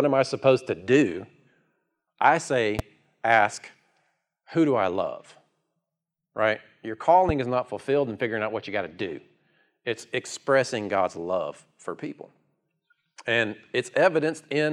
am I supposed to do? I say, ask, who do I love? Right? Your calling is not fulfilled in figuring out what you got to do it's expressing God's love for people. And it's evidenced in